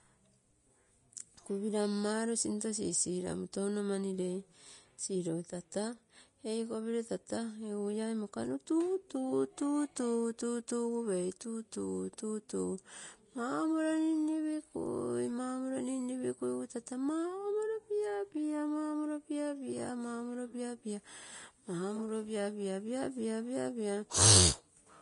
kupirammaro sinto sisira mu touno mani rei, siro tata eikopiro tata egu iai mokanu tutu, tutu, tutugu pei, tutui, tutui mau morilo ninnipikui, mau morilo ninnipikui rata mau morilo piapia, tata mau morilo piapia, mau moro piapia, mau moro piapia mau moro piapia, piapia, piapia.